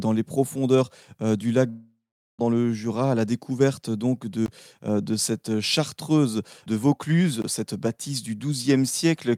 dans les profondeurs du lac dans le Jura, à la découverte donc de, de cette chartreuse de Vaucluse, cette bâtisse du XIIe siècle